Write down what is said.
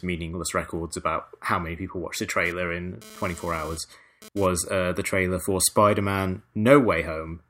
meaningless records about how many people watched the trailer in 24 hours was uh, the trailer for Spider Man No Way Home.